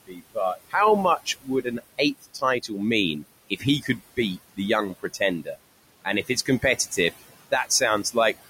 but how much would an eighth title mean if he could beat the young pretender? And if it's competitive, that sounds like